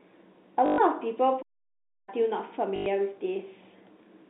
a lot of people still not familiar with this